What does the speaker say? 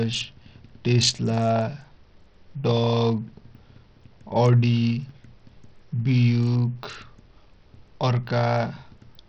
तेस्ला, Dodge, Audi, Buick, अर्खा,